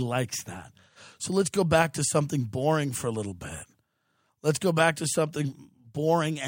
likes that. So let's go back to something boring for a little bit. Let's go back to something boring